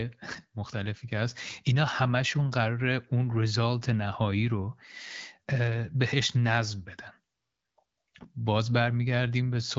مختلفی که هست اینا همشون قراره اون رزالت نهایی رو بهش نظم بدن باز برمیگردیم به سورس